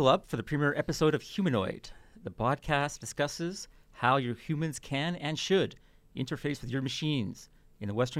up for the premiere episode of Humanoid. The podcast discusses how your humans can and should interface with your machines in the Western